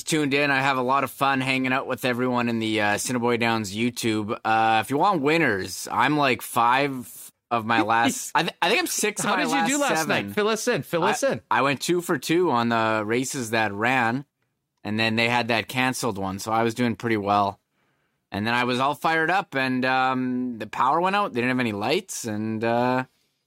tuned in. I have a lot of fun hanging out with everyone in the uh, Assiniboia Downs YouTube. Uh, if you want winners, I'm like five of my last. I, th- I think I'm six. How did you do last seven. night? Fill us in. Fill I, us in. I went two for two on the races that ran, and then they had that canceled one, so I was doing pretty well. And then I was all fired up, and um, the power went out. They didn't have any lights, and uh,